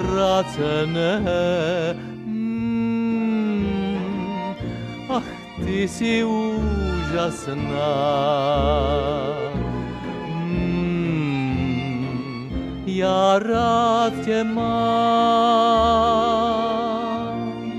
ztracené. Hmm, ach, ty jsi úžasná. Mm, já rád tě mám.